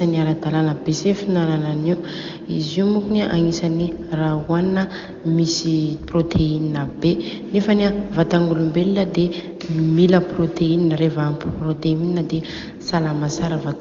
ara-dalàna be si finanana anio. Izy io mokony an de agnisany ra hoanina misy protéine be. Nefany an vatagn'olombelona de mila protéine. Reva aby protéine de salama tsara ii